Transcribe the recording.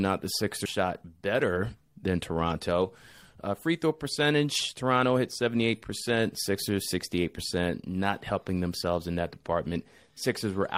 not, the Sixers shot better than Toronto. Uh, free throw percentage, Toronto hit 78%, Sixers 68%, not helping themselves in that department. Sixers were